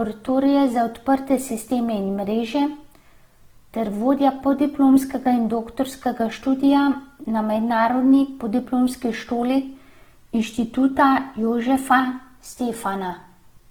Laboratorija za odprte sisteme in mreže ter vodja podiplomskega in doktorskega študija na Mednarodni podiplomski šoli Inštituta Jožefa Stefana.